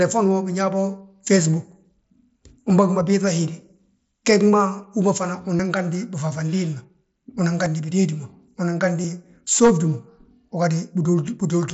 telefon wo, binyaa bo feesbug, unbagi ma biiŧa héde. Geg ma hú ma fana unan gandi bifafandin ma, unan gandi bidéedi ma, unan gandi gsófdi ma, ugadi biduuldi